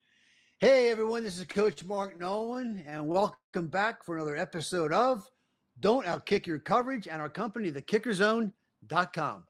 Hey everyone, this is Coach Mark Nolan, and welcome back for another episode of Don't Outkick Your Coverage and our company, thekickerszone.com.